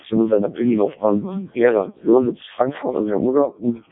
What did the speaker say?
Stationen seiner Bühnenlaufbahn waren Gera, Görlitz, Frankfurt an der Oder und